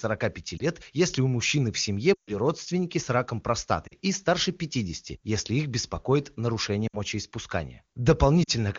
45 лет, если у мужчины в семье родственники с раком простаты, и старше 50, если их беспокоит нарушение мочеиспускания. Дополнительно к